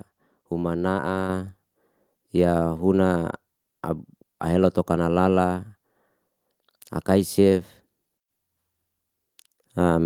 uma na'a, ya huna ahelo toka nalala, akaisef,